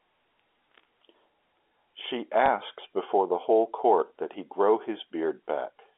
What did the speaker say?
She asks before the whole court that he grow his beard back.